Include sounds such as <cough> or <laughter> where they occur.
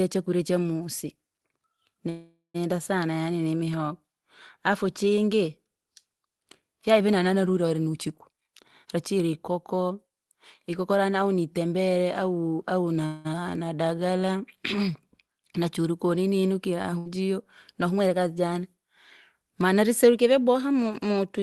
chakrya chamusi, nenda sana yani ni mihogo. Afu chingi, fyaive nanaruwire wari nuchiku, twachire ikoko, ikoko rani ahu nitembere, au- au- na- nadagala, <noise> nachui kaninumukire ahu jiyo. Nahumwire kazi jani, maana riserukye vyaboha mu- motwi,